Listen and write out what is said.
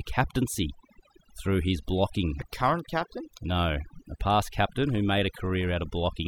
captaincy through his blocking. A current captain? No, a past captain who made a career out of blocking,